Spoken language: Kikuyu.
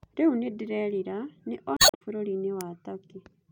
Rĩu nĩ ndĩrerira Nĩ bũrũri-inĩ wa Turkey.